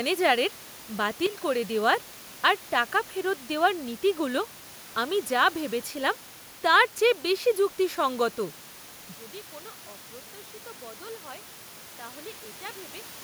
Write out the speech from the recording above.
ম্যানেজারের বাতিল করে দেওয়ার আর টাকা ফেরত দেওয়ার নীতিগুলো আমি যা ভেবেছিলাম তার চেয়ে বেশি যুক্তিসঙ্গত। যদি কোনো অপ্রত্যাশিত বদল হয় তাহলে এটা ভেবে